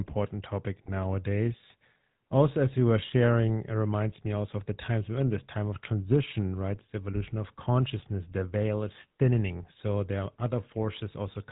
important topic nowadays also as you were sharing it reminds me also of the times we're in this time of transition right this evolution of consciousness the veil is thinning so there are other forces also